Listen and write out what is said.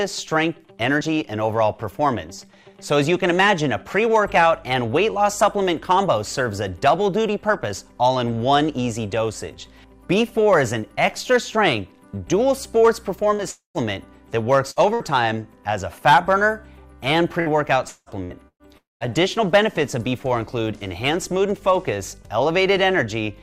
strength, energy, and overall performance. So as you can imagine, a pre-workout and weight loss supplement combo serves a double duty purpose all in one easy dosage. B4 is an extra strength, dual sports performance supplement that works overtime as a fat burner and pre-workout supplement. Additional benefits of B4 include enhanced mood and focus, elevated energy,